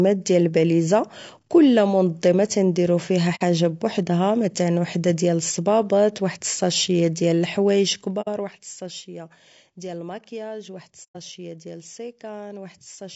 ديال الباليزة كل منضمة كنديرو فيها حاجة بحدها وحدة ديال صبابط واحد ساشية ديال الحوايج الكبار واحد الساشية ديال الماكياج واحد ساشية ديال سيكان واحد ساشية